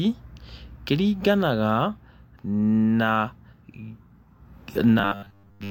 kĩringanaga na